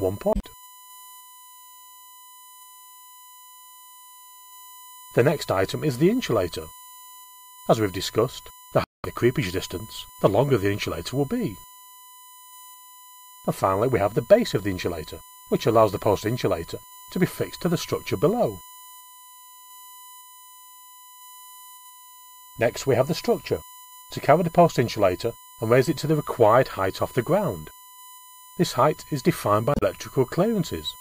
one point. The next item is the insulator. As we've discussed, the the creepage distance, the longer the insulator will be. And finally we have the base of the insulator, which allows the post insulator to be fixed to the structure below. Next we have the structure, to carry the post insulator and raise it to the required height off the ground. This height is defined by electrical clearances,